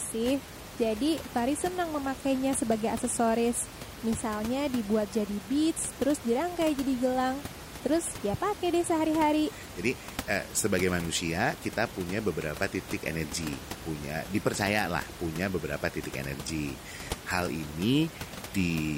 sih, jadi Fari senang memakainya sebagai aksesoris. Misalnya dibuat jadi beads, terus dirangkai jadi gelang, terus dia pakai deh sehari-hari. Jadi eh, sebagai manusia kita punya beberapa titik energi, punya dipercayalah punya beberapa titik energi. Hal ini di